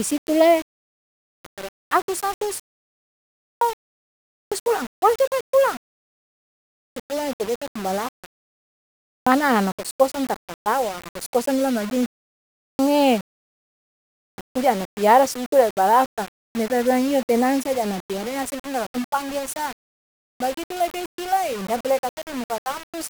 situ lae, batarea agus, agus, meeong agus pulang, pulang capat pulang! su pulang iko beta pung balakang, bagemana ana kos-kos an tar tatawa, ana kos-kos an bilang bagini, ee pung kuc ana piara su iko dari balakang, beta bilang iyo, tenang saja ana piara ini asa tinggal katong panggel sa bagitu lai beki lai, dapa lia katong di muka kampus